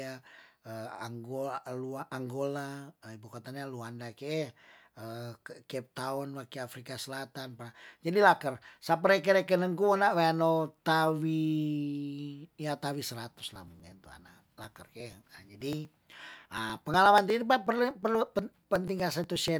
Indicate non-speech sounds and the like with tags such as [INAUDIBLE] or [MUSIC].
ang- anggo- anggola, ibu kotan2 luandakie, ke taon waki afrika selatan jadi laker, sapa re ke reken nen gouna weano tawi ya tawi seratus lah menen tuana laker ke, jadi pengalaman [UNINTELLIGIBLE] perlu penting kase tu